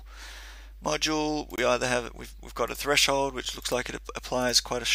module. We either have we've we've got a threshold which looks like it applies quite a